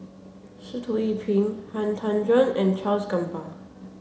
Sitoh Yih Pin Han Tan Juan and Charles Gamba